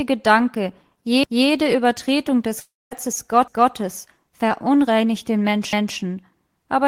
Gedanke, jede Übertretung des Gesetzes Gottes verunreinigt den Menschen, aber